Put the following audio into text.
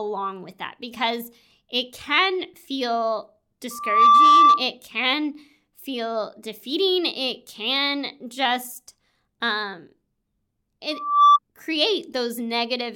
along with that because it can feel discouraging. It can feel defeating. It can just um, it create those negative